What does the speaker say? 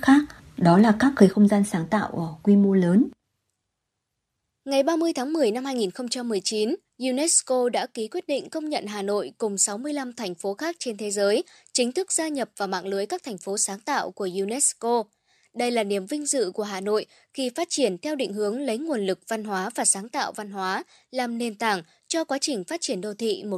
khác đó là các cái không gian sáng tạo ở quy mô lớn. Ngày 30 tháng 10 năm 2019, UNESCO đã ký quyết định công nhận Hà Nội cùng 65 thành phố khác trên thế giới chính thức gia nhập vào mạng lưới các thành phố sáng tạo của UNESCO. Đây là niềm vinh dự của Hà Nội khi phát triển theo định hướng lấy nguồn lực văn hóa và sáng tạo văn hóa làm nền tảng cho quá trình phát triển đô thị một